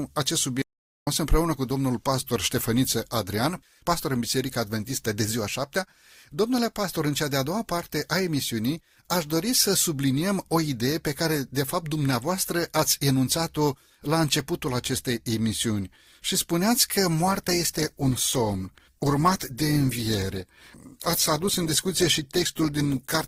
acest subiect frumos împreună cu domnul pastor Ștefăniță Adrian, pastor în Biserica Adventistă de ziua șaptea. Domnule pastor, în cea de-a doua parte a emisiunii, aș dori să subliniem o idee pe care, de fapt, dumneavoastră ați enunțat-o la începutul acestei emisiuni. Și spuneați că moartea este un somn, urmat de înviere. Ați adus în discuție și textul din cartea